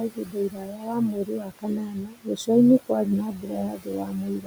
ihinda iraya wa mweri wa kanana , gĩcũa-inĩ kwarĩ na mbura ya thĩ wa mũigana